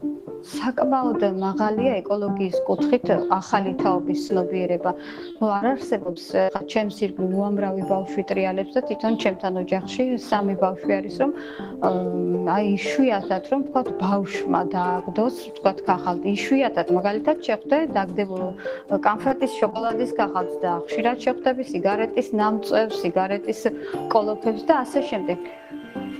საკმაოდ მაღალია ეკოლოგიის კუთხით ახალი თაობის ცნობიერება. ნუ არ არსებობს ხა ჩემს ირგვლივ უამრავი ბავშვი ტრიალებს და თვითონ ჩემთან ოჯახში სამი ბავშვი არის, რომ აი შუათად რომ თქვა ბავშვმა დააგდოს, თქვა ქახალდი. შუათად მაგალითად შეხვდე დაგდებო კანფეტის შოკოლადის ქახალს და ხშირად შეხვდები სიგარეტის ნამწევს, სიგარეტის კოლოფებს და ასე შემდეგ.